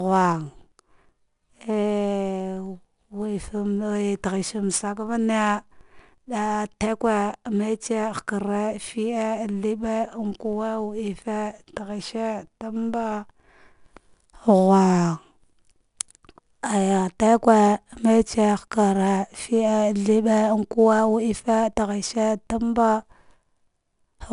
ghinga metse a wadif taghismaskallare daya tigue metse hakare, fide, thirda, nkuwa, taghish, tanba, ghinga aya tigue, metse, hakare, fide, third nkuwe, wadifi taghi shi tanba